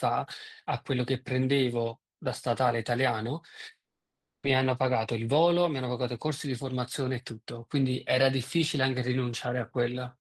fa, a quello che prendevo da statale italiano. mi hanno pagato il volo, mi hanno pagato i corsi di formazione e tutto. Quindi era difficile anche rinunciare a quella.